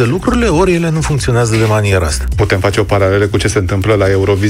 funcționeze lucrurile, ori ele nu funcționează de maniera asta. Putem face o paralelă cu ce se întâmplă la Eurovision.